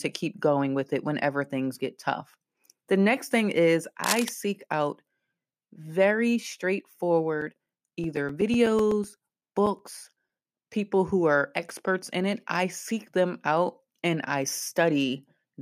to keep going with it whenever things get tough. The next thing is I seek out very straightforward either videos, books, people who are experts in it. I seek them out and I study